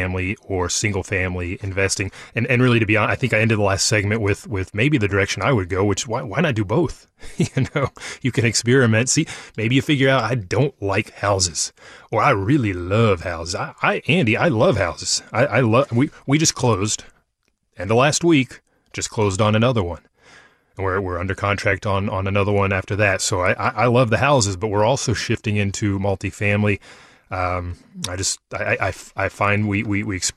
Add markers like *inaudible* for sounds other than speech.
or single-family investing. And and really, to be honest, I think I ended the last segment with with maybe the direction I would go, which why why not do both? *laughs* you know, you can experiment. See, maybe you figure out I don't like houses, or I really love houses. I, I Andy, I love houses. I, I love. We we just closed, and the last week just closed on another one we're we're under contract on on another one after that. So I I love the houses, but we're also shifting into multifamily. Um, I just I, I, I, find we, we we